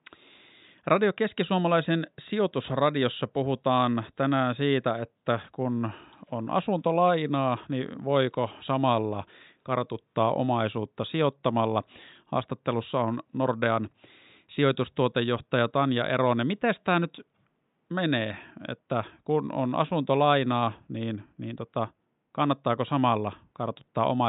Radio Keski-Suomalaisen sijoitusradiossa puhutaan tänään siitä, että kun on asuntolainaa, niin voiko samalla kartuttaa omaisuutta sijoittamalla. Haastattelussa on Nordean sijoitustuotejohtaja Tanja Eronen. Miten tämä nyt menee, että kun on asuntolainaa, niin, niin tota, kannattaako samalla kartuttaa